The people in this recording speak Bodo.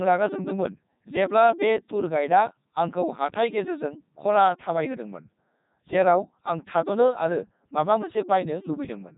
रागा जोंदोंमोन जेब्ला बे टुर गाइडआ आंखौ हाथाइ गेजेरजों खरा थाबायहोदोंमोन, जेराव आं थाद'नो आरो माबा मोनसे बायनो लुबैदोंमोन!